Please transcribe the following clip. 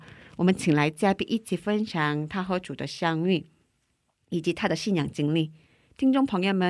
我们请来嘉宾一起分享他和主的相遇。以及他的信仰经历，听众朋友们，